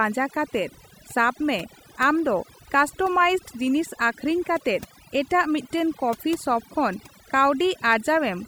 ᱯᱟᱸᱡᱟ ᱠᱟᱛᱮᱫ, ᱥᱟᱵ ᱢᱮ ᱟᱢᱫᱚ ᱠᱟᱥᱴᱚᱢᱟᱭᱤᱡᱰ ᱡᱤᱱᱤᱥ ᱟᱹᱠᱷᱨᱤᱧ ᱠᱟᱛᱮᱫ ᱮᱴᱟᱜ ᱢᱤᱫᱴᱟᱝ ᱠᱚᱯᱷᱤ ᱥᱚᱯ ᱠᱷᱚᱱ ᱠᱟᱹᱣᱰᱤ ᱟᱨᱡᱟᱣᱮᱢ